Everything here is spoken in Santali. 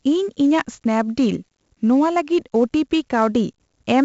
ᱤᱧ ᱤᱧᱟᱜ ᱥᱱᱟᱯᱰᱤᱞ ᱱᱚᱣᱟ ᱞᱟᱹᱜᱤᱫ ᱚᱴᱳᱯᱮ ᱠᱟᱹᱣᱰᱤ